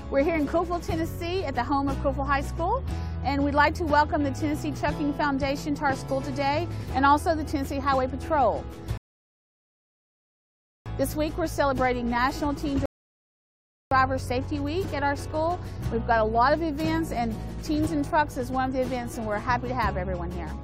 We're here in Cookeville, Tennessee at the home of Cookeville High School and we'd like to welcome the Tennessee Trucking Foundation to our school today and also the Tennessee Highway Patrol. This week we're celebrating National Teen Driver Safety Week at our school. We've got a lot of events and Teens and Trucks is one of the events and we're happy to have everyone here.